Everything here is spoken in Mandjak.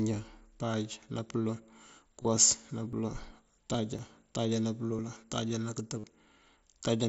kañan, páaj ná pёloŋ, kёwas ná pёloŋ, untáajá, untáajá ná pёloolan, untáajá ná kёtёb, untáajá